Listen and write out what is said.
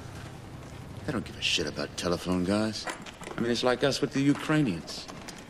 They don't give a shit about telephone guys. I mean, it's like us with the Ukrainians.